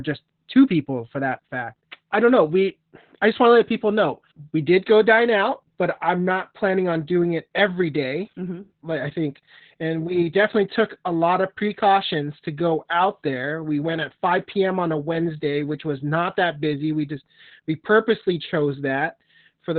just two people for that fact. I don't know. We, I just want to let people know we did go dine out, but I'm not planning on doing it every day. Mm-hmm. Like I think and we definitely took a lot of precautions to go out there. We went at 5 p.m. on a Wednesday, which was not that busy. We just we purposely chose that for the